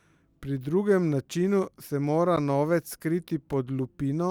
Pri drugem načinu se mora novec skriti pod lupino,